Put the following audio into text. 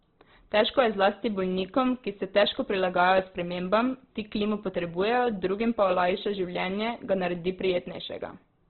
Težko je zlasti bolnikom, ki se težko prilagajajo spremembam, ti klimo potrebujejo, drugim pa olajša življenje, ga naredi prijetnejšega.